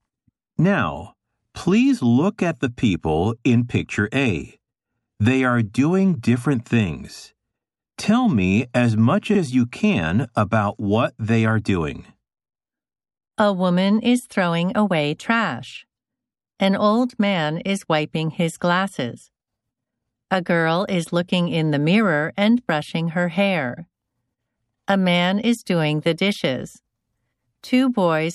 Now, please look at the people in picture A. They are doing different things. Tell me as much as you can about what they are doing. A woman is throwing away trash. An old man is wiping his glasses. A girl is looking in the mirror and brushing her hair. A man is doing the dishes. Two boys